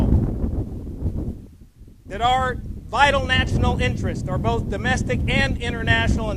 That our vital national interests are both domestic and international, and